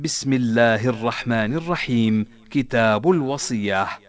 بسم الله الرحمن الرحيم كتاب الوصية